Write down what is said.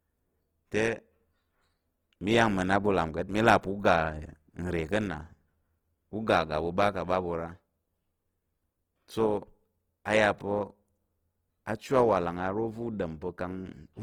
te mi yang mma̱n á ɓu la̱p ka̱t mi là pa̱ u ga nre ka̱ nnà mi là pa̱ u ga nre ka̱ na ɓu ga ɓa te ɓa ɓu ra. A chu awalang aro a̱ u ɗom pa̱ kang u